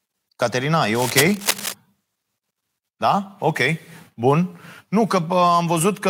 Caterina, e ok? Da? Ok. Bun. Nu, că am văzut